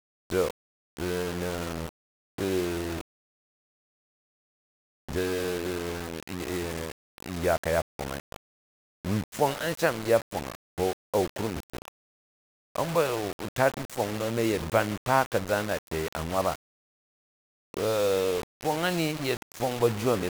To zi ni u̱ zi yya kayat pfing asham. N pfong ansham yya ofing a au krum n shyi ba. A̱mbatar ofing nu a̱ni a̱ yet bam kpa ka̱za na tyei an wap a pfong ani yet pfong bajju ani